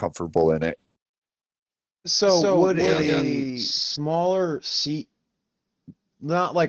uncomfortable in it. So, would yeah. a smaller seat, not like